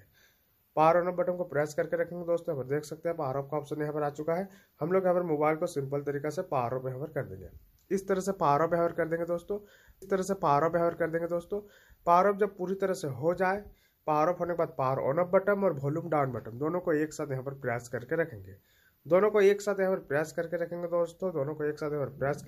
power on off button को press करके रखेंगे दोस्तों यहाँ पर देख सकते हैं पावर ऑफ का ऑप्शन यहाँ पर आ चुका है हम लोग यहाँ पर मोबाइल को सिंपल तरीका से पावर ऑफ पर कर देंगे इस तरह से पावर ऑफ यहाँ कर देंगे दोस्तों पावर ऑफ जब पूरी तरह से हो जाए पावर ऑफ होने के बाद पावर ऑन ऑफ बटन और वॉल्यूम डाउन बटन दोनों को एक साथ यहाँ पर प्रेस करके रखेंगे दोनों को एक साथ यहाँ पर प्रेस करके रखेंगे दोस्तों दोनों को एक साथ यहाँ पर प्रेस